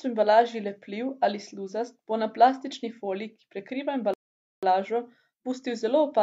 v embalaži lepljiv ali sluzast, bo na plastični foliji, ki prekriva embalažo, pustil zelo